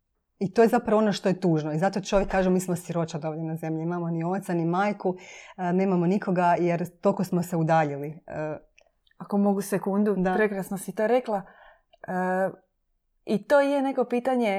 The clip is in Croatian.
i to je zapravo ono što je tužno. I zato čovjek kaže mi smo siroča ovdje na zemlji. Imamo ni oca, ni majku, e, nemamo nikoga jer toliko smo se udaljili ako mogu sekundu, da. prekrasno si to rekla. E, I to je neko pitanje